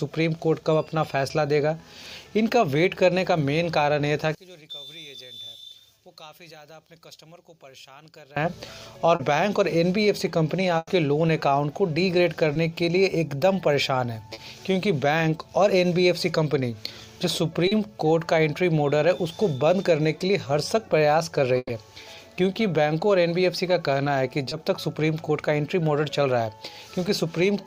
supreme court कब अपना फैसला देगा इनका वेट करने का मेन कारण ये था कि जो रिकवरी एजेंट है वो काफ़ी ज़्यादा अपने कस्टमर को परेशान कर रहे हैं और बैंक और एन कंपनी आपके लोन अकाउंट को डीग्रेड करने के लिए एकदम परेशान है क्योंकि बैंक और एन कंपनी जो सुप्रीम कोर्ट का एंट्री मोडर है उसको बंद करने के लिए हर सख्त प्रयास कर रही है क्योंकि बैंकों और एन का कहना है कि जब तक सुप्रीम कोर्ट का एंट्री मोडर चल रहा है क्योंकि सुप्रीम